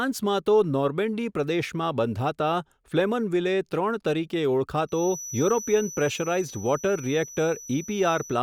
ફ્રાંસમાં તો, નોર્મેન્ડી પ્રદેશમાં બંધાતા, ફલેમનવિલે ત્રણ તરીકે ઓળખાતો, European pressurised water reactor EPR